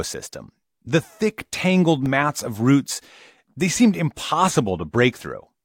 ecosystem. The thick, tangled mats of roots, they seemed impossible to break through.